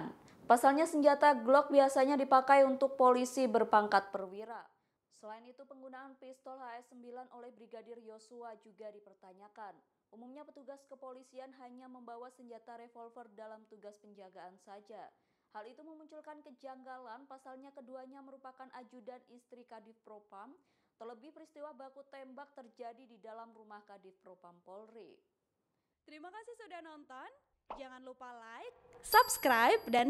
Pasalnya senjata Glock biasanya dipakai untuk polisi berpangkat perwira. Selain itu penggunaan pistol HS-9 oleh Brigadir Yosua juga dipertanyakan. Umumnya petugas kepolisian hanya membawa senjata revolver dalam tugas penjagaan saja. Hal itu memunculkan kejanggalan pasalnya keduanya merupakan ajudan istri Kadif Propam, terlebih peristiwa baku tembak terjadi di dalam rumah Kadif Propam Polri. Terima kasih sudah nonton, jangan lupa like, subscribe, dan